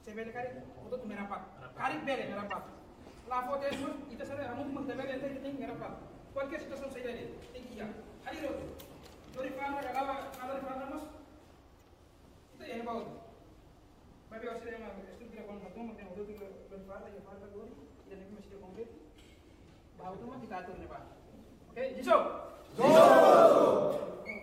sebenarnya kari untuk merapat kari beli merapat lapo foto itu kamu tuh mau mengtabele ente ini merapat kualitas itu sudah ini dia, tinggi ya hari Βέβαια, όσοι είναι στρούκτρα κονματώματα, εγώ του περφάλα για φάλτα κόρη, δεν έχουμε συγκεκομπέτη. Automatica του είναι πάρα. Οκ, γησό! Γησό!